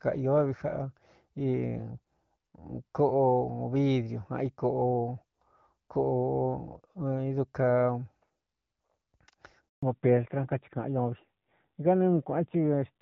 iō váꞌvi jáꞌa i koꞌo vidriu jan ikoꞌo kꞌo idu kaa opeltran káchi kāꞌan ña o vi ika ni mi kuēꞌen thɨ éxte